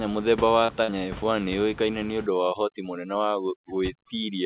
mũthemba wa Tanya F1 nĩ yuĩkaine niũndu wa ũhoti mũnene wa gũĩtiria rĩera